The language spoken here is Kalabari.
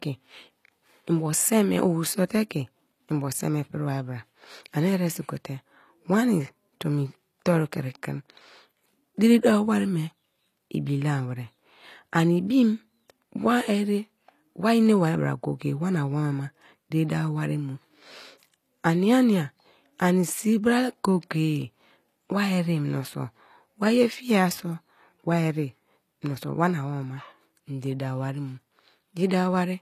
ke mbo se ma owu so te ke mbo se ma pri bari bra? Ani eresi gote wani tomi toru krikri. Diri dawo wari me ibi lam warar' ani ibi wa ere wa ineba bra go-go-ye wana awoma diri dawo wari mu. Ania nia ani sii bra go-go-ye we ere menso wa ye fieai so wa ere menso wana awoma en diri dawo wari mu, diri dawo wari.